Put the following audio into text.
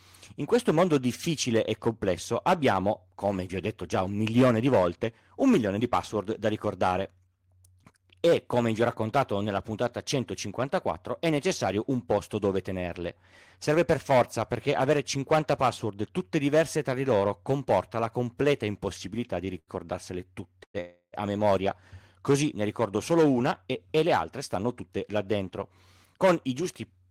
In questo mondo difficile e complesso abbiamo, come vi ho detto già un milione di volte, un milione di password da ricordare e, come già raccontato nella puntata 154, è necessario un posto dove tenerle. Serve per forza perché avere 50 password tutte diverse tra di loro comporta la completa impossibilità di ricordarsele tutte a memoria. Così ne ricordo solo una e, e le altre stanno tutte là dentro. Con i giusti